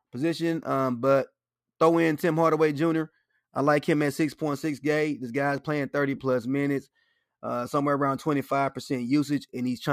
position. Um, but throw in Tim Hardaway Jr. I like him at 6.6 gay. This guy's playing 30 plus minutes, uh, somewhere around 25% usage, and he's